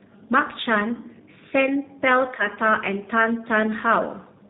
Mark Chan Sat Pal Khattar and Tan Tarn How